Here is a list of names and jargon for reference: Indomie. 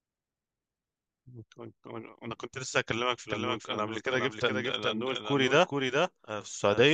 انا كنت لسه اكلمك في الاندومي انا قبل كده جبت أن- الاندومي الكوري ده آه، في السعوديه